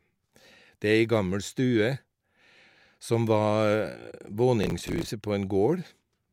Det er ei gammel stue som var våningshuset på en gård,